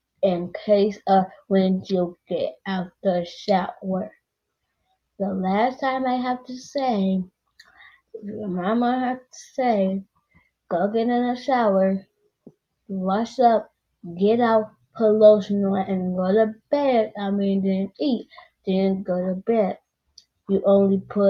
in case of when you get out the shower. The last time I have to say, mama have to say, go get in the shower, wash up, get out, put lotion on, and go to bed. I mean, then eat, then go to bed. You only put